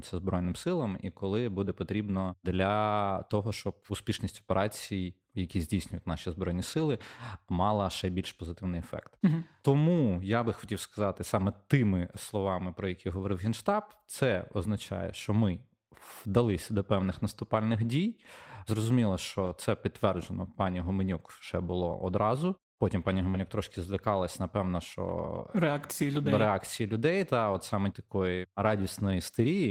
це збройним силам, і коли буде потрібно для того, щоб успішність операції які здійснюють наші збройні сили, мала ще більш позитивний ефект. Угу. Тому я би хотів сказати саме тими словами, про які говорив генштаб, це означає, що ми. Вдалися до певних наступальних дій. Зрозуміло, що це підтверджено. Пані Гуменюк ще було одразу. Потім пані Гуменюк трошки злякалась, напевно, що реакції людей реакції людей та от саме такої радісної істерії.